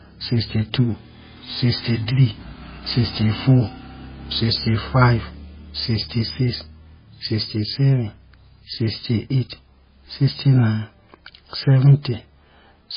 sixty-two, sixty-three, sixty-four, sixty-five, sixty-six